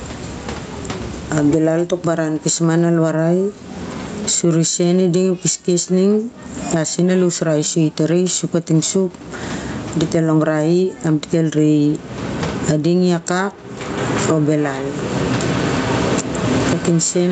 Ap belal ma tok baran kol ma na rak al warai sur i sen i ding ep keskes ning arak al usrai soi tar i sur kating sup su dit el longrai i ap dit el re i ading i akak o belal kating sen